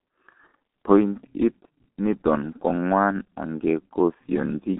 point it niton kongwan angekosionji